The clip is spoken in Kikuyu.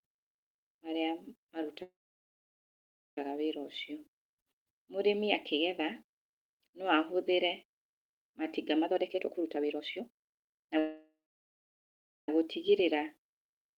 marĩa marutaga wĩra ũcio. Mũrĩmi akĩgetha no ahũthĩre matinga mathondeketwo kũruta wĩra ũcio, na gũtigĩrĩra